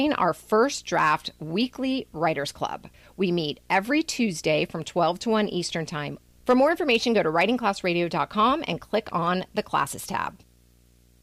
our first draft weekly writers club. We meet every Tuesday from 12 to 1 Eastern Time. For more information, go to writingclassradio.com and click on the classes tab.